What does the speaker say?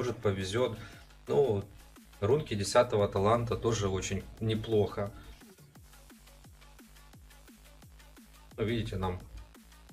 может, повезет. Ну, рунки 10 таланта тоже очень неплохо. Ну, видите, нам